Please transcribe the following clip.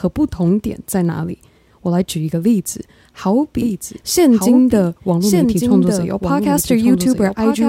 和不同点在哪里。我来举一个例子，好比现今的网络媒体创作者有 Podcaster、YouTuber、IG